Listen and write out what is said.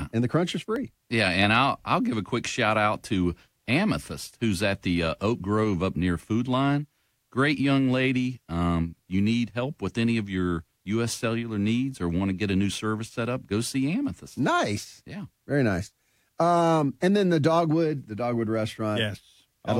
And the crunch is free. Yeah. And I'll, I'll give a quick shout out to Amethyst, who's at the uh, Oak Grove up near Food Lion. Great young lady. Um, you need help with any of your U.S. cellular needs or want to get a new service set up, go see Amethyst. Nice. Yeah. Very nice. Um, and then the Dogwood, the Dogwood restaurant. Yes. Uh,